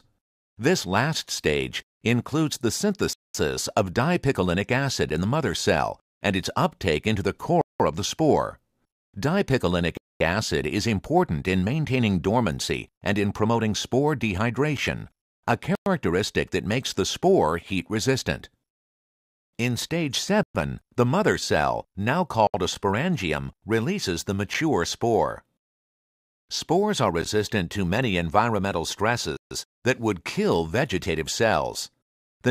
This last stage includes the synthesis of dipicolinic acid in the mother cell and its uptake into the core of the spore. Dipicolinic acid is important in maintaining dormancy and in promoting spore dehydration, a characteristic that makes the spore heat resistant. In stage 7, the mother cell, now called a sporangium, releases the mature spore. Spores are resistant to many environmental stresses that would kill vegetative cells. The